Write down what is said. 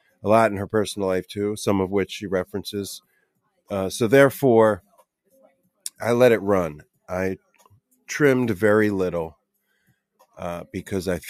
a lot in her personal life too, some of which she references. Uh, so therefore, I let it run. I trimmed very little uh, because I